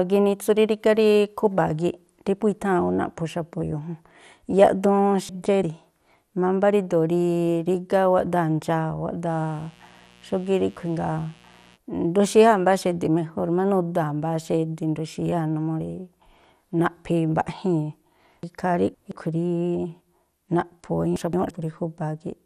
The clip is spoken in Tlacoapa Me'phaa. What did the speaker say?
ginitsu rí rígá rí khu̱ba̱a gii̱ꞌ. Rí phú i̱tháa̱n ú naꞌphu̱ xa̱bu̱ e̱yo̱o̱o jún, yaꞌduun xedi̱, mámbá ríndo̱o rí rígá wáꞌdáa̱ ndxaa̱, wáꞌdáa̱ xógíꞌ ríꞌkhui̱ jngáa̱ nduxi̱yáa̱ mbáá xedi̱ mejór má nudaa̱ mbáá xedi̱ nduxi̱yáa̱ numuu rí naꞌphii̱ mbaꞌjii̱n, ikhaa ríꞌkhui̱ rí naꞌphu̱ wéñúúꞌ xa̱bu̱ rí júba̱a gii̱ꞌ.